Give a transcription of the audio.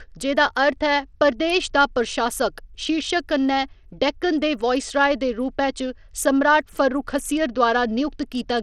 जेह्‌दा अर्थ ऐ प्रदेश दा प्रशासक शीर्शक कन्नै डेक्कन दे वाइसराय दे रूपै च सम्राट फर्रुखसियर द्वारा नयुक्त कीता